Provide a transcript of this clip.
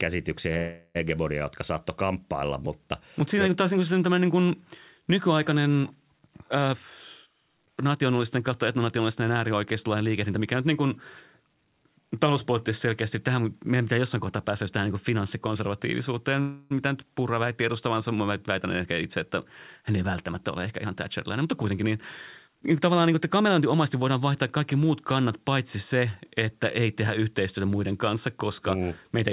käsityksiä hegemonia, jotka saattoi kamppailla, mutta... Mutta siinä mut, niinku taas niin kuin, tämmöinen niin kuin nykyaikainen äh, nationalisten kautta etnonationalisten äärioikeistolainen liikehdintä, mikä nyt niin kuin – talouspoliittisesti selkeästi tähän, meidän pitää jossain kohtaa päästä tähän niin finanssikonservatiivisuuteen, mitä nyt Purra väitti edustavansa. Mä väitän ehkä itse, että hän ei välttämättä ole ehkä ihan Thatcherlainen, mutta kuitenkin niin, niin tavallaan niin kuin, että omasti, voidaan vaihtaa kaikki muut kannat paitsi se, että ei tehdä yhteistyötä muiden kanssa, koska mm. meitä